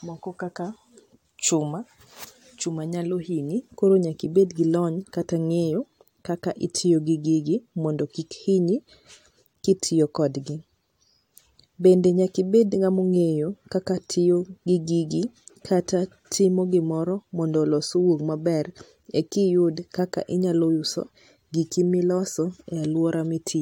moko kaka chuma, chuma nyalo hinyi, koro nyaka ibed gi lony kata ng'eyo kaka itiyo gi gigi mondo kik hinyi kitiyo kodgi. Bende nyaka ibed ng'ama ong'eyo kaka tiyo gi gigi kata ka timo gimoro mondo olos owuog maber, ikiyud kaka inyalo uso giki miloso e alwora mitie.